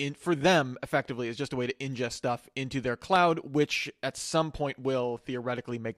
in for them effectively is just a way to ingest stuff into their cloud, which at some point will theoretically make